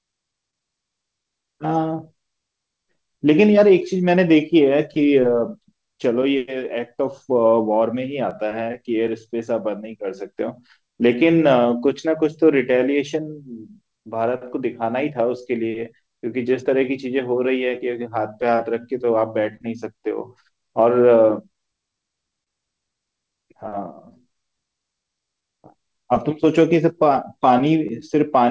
हाँ लेकिन यार एक चीज मैंने देखी है कि अ, चलो ये एक्ट ऑफ वॉर में ही आता है कि एयर स्पेस आप बंद नहीं कर सकते हो लेकिन अ, कुछ ना कुछ तो रिटेलिएशन भारत को दिखाना ही था उसके लिए क्योंकि जिस तरह की चीजें हो रही है कि हाथ पे हाथ रख के तो आप बैठ नहीं सकते हो और अ, हाँ अब तुम सोचो कि सिर्फ पा, पानी सिर्फ पानी